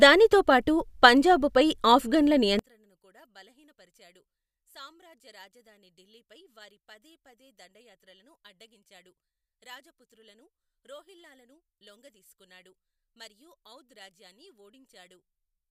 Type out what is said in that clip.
దానితో పాటు, పంజాబుపై ఆఫ్ఘన్ల నియంత్రణను కూడా బలహీనపరిచాడు, సామ్రాజ్య రాజధాని ఢిల్లీపై వారి పదేపదే దండయాత్రలను అడ్డగించాడు, రాజపుత్రులను, రోహిల్లాలను లొంగదీసుకున్నాడు మరియు ఔధ్ రాజ్యాన్ని ఓడించాడు.